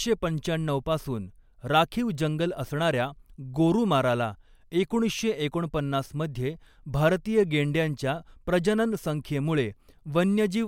पंचाण्णऊ पासून राखीव जंगल असणाऱ्या गोरुमाराला एकोणीसशे एकोणपन्नास मध्ये भारतीय गेंड्यांच्या प्रजनन संख्येमुळे वन्यजीव